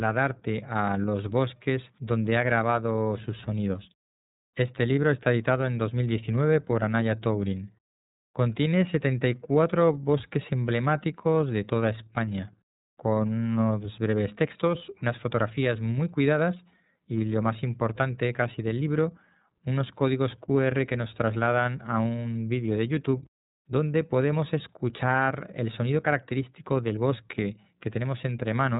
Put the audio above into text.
trasladarte a los bosques donde ha grabado sus sonidos. Este libro está editado en 2019 por Anaya Tourin. Contiene 74 bosques emblemáticos de toda España con unos breves textos, unas fotografías muy cuidadas y lo más importante casi del libro, unos códigos QR que nos trasladan a un vídeo de YouTube donde podemos escuchar el sonido característico del bosque que tenemos entre manos,